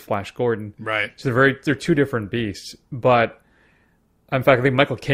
Flash Gordon. Right. So they're very they're two different beasts. But in fact, I think Michael